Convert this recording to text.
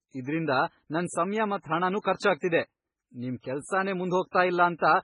ಇದ್ರಿಂದ್ ನನ್ ಸಮ್ಯ ಮತ್ ಹಣನು ಖರ್ಚು ಆಗ್ತಿದೆ, ನಿಮ್ ಕೆಲ್ಸನೇ ಮುಂದ್ ಹೋಗ್ತಾ ಇಲ್ಲ ಅಂತ